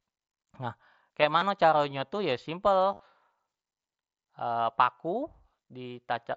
nah kek mano caro nyo tu simpel, paku di tancap